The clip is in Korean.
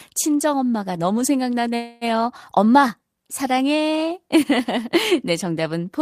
친정엄마가 너무 생각나네요. 엄마! 사랑해. 네, 정답은